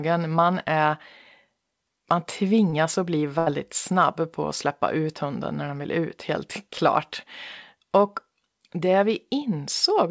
magen. Man är man tvingas att bli väldigt snabb på att släppa ut hunden när den vill ut, helt klart. Och det vi insåg,